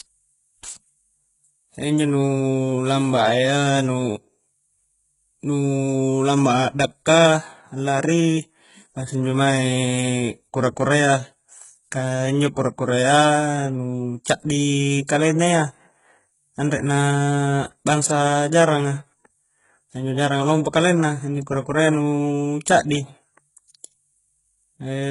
iyanjo nu lamba a iya nu-nuuuu lamba a'dakka larii bangsa injo maeee kura-kurayya, ka injo kura-kurayya nu caddi kalenna iya, anre na bangsa jarangaa, injo jaranga lompo kalenna, inni kura-kura iyya nu caddi